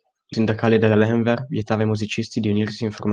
Il sindacale della Denver vietava ai musicisti di unirsi in